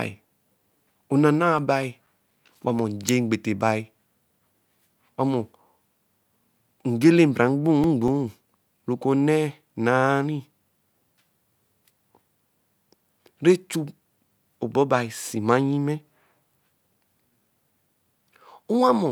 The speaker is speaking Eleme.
Onana bia. owamɔ eje mgbete bai. owamɔ ngelawu bara mgbum-mgbum nɛ oku onne nari. Nɛ chu ɔbor bai sima nyime. Owa mɔ